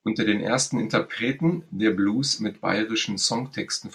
Unter den ersten Interpreten, der Blues mit bayrischen Songtexten